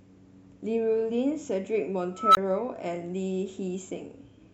Li Rulin Cedric Monteiro and Lee Hee Seng